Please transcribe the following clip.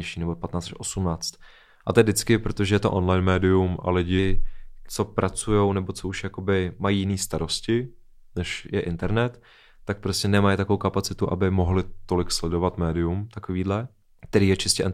nebo 15 až 18. A to je vždycky, protože je to online médium a lidi, co pracují nebo co už jakoby mají jiné starosti, než je internet, tak prostě nemají takovou kapacitu, aby mohli tolik sledovat médium takovýhle který je čistě